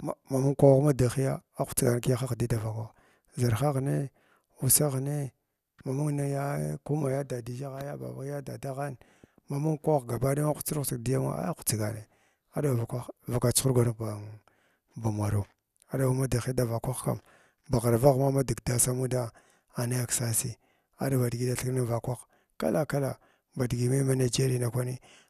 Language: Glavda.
ma ma krab ma dighɓiyya agh hutsgan kiy yahagh dida vakwah zarhaghni, uusaghnii, mamung niya niya dadija a ba dadaghan ma mung ko awagh ga baɗay aghwtstir hutsg diyammungh agh hutsgana aɗba vakwah vuka chuhurgan kwan ba ba maraw aɗba dighhi davakwaha baghra vagha ma digdasa nundaa anaiy kisasi aɗba digi ada th kna ningh vakwah kala kala badigi mai ma nigeriyin digin ndakwani